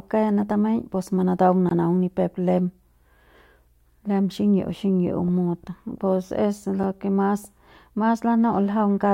bakje ne tameiñ pus manataung mananaung ni pep lem le xiñi'iu xiñi'iu mut pus es lo ke mas mas lanu'u ljaung kauk